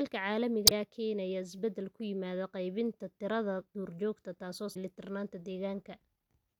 caalamiga ayaa keenaya isbeddel ku yimaada qaybinta tirada duurjoogta, taasoo dheelitirnaanta deegaanka.